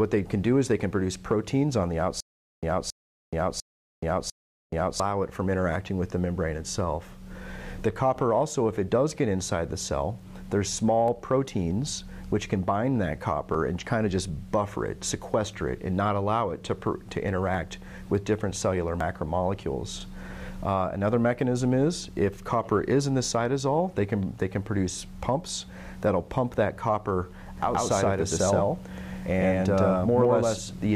what they can do is they can produce proteins on the outside disallow it from interacting with the membrane itself. The copper also, if it does get inside the cell, there's small proteins which can bind that copper and kind of just buffer it, sequester it, and not allow it to, to interact with different cellular macromolecules. Uh, another mechanism is if copper is in the cytosol, they can, they can produce pumps that'll pump that copper outside of the cell and uh, more or less, the